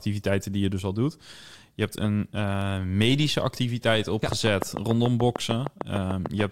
activiteiten die je dus al doet. Je hebt een eh, medische activiteit opgezet rondom boksen. Ehm, je hebt